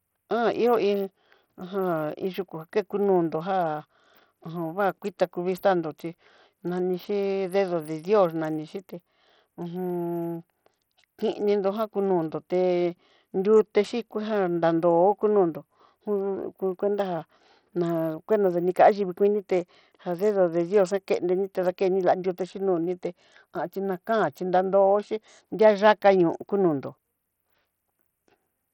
Han ihó híe ajan iin yukú keku nundó já jó va kuitá ku vista nró xhí nanixhí dedó de dios nani xhité uju kininró jan, kunonnró té nrute xikuá jan dandó hó kunondó ku cuenta já na kueno dinikaxhi kuiinité ja dedo de dios jan, kendení ta deken'ni la dióte xhi nonité hinakanxi nanroxi di'a yaka ño'o kunondó.